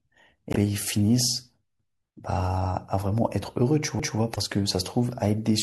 eh ben, ils finissent bah, à vraiment être heureux, tu vois, parce que ça se trouve, à être